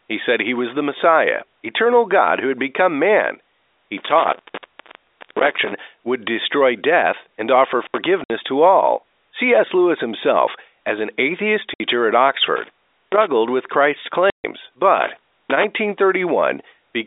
He said he was the Messiah, eternal God who had become man. He would destroy death and offer forgiveness to all. C.S. Lewis himself, as an atheist teacher at Oxford, struggled with Christ's claims, but 1931,